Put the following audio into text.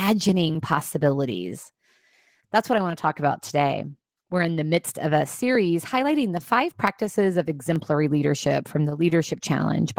imagining possibilities? That's what I want to talk about today. We're in the midst of a series highlighting the five practices of exemplary leadership from the Leadership Challenge